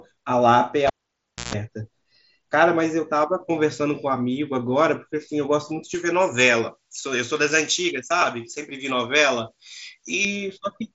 a Lapa é certa. Cara, mas eu tava conversando com um amigo agora, porque assim, eu gosto muito de ver novela. Sou- eu sou das antigas, sabe? Sempre vi novela. E só que